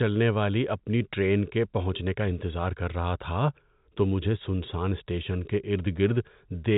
چلنے والی اپنی ٹرین کے پہنچنے کا انتظار کر رہا تھا تو مجھے سنسان اسٹیشن کے ارد گرد